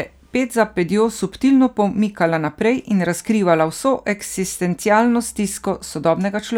ped za pedjo subtilno pomikala naprej in razkrivala vso eksistencialno stisko sodobnega